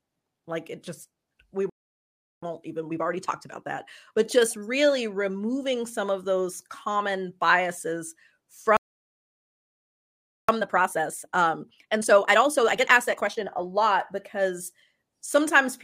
like it just, we won't even, we've already talked about that, but just really removing some of those common biases from the process. Um, and so I'd also, I get asked that question a lot because sometimes